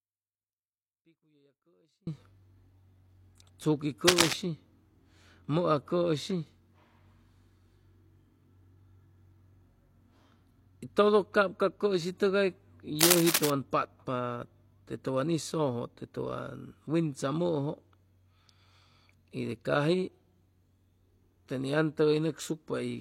tzuqui cʉshi, mʉa ʉshi, todo cap ca cʉshi tʉga yʉji tʉwn patpa te tʉwan hizʉjʉ te tʉwan wintzamʉjʉ y de caji te ni antʉgay nʉcsucpa